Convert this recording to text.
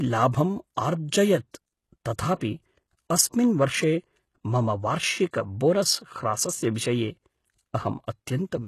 लाभम् आर्जयत् तथापि, अस्मिन् वर्षे मम वार्षिकबोनस् ह्रासस्य विषये अहम् अत्यन्तं